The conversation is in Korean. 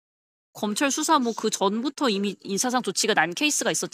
검찰 수사 뭐 그 전부터 이미 인사상 조치가 난 케이스가